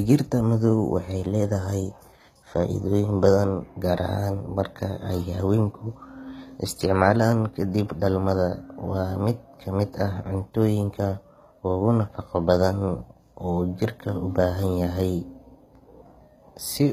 Digirta madow waxay leedahay faa'iidooyin badan, gaar ahaan marka ay haweenku isticmaalaan kadib dhalmada. Waa mid ka mid ah cuntooyinka ugu nafaqo badan oo uu jirka u baahan yahay si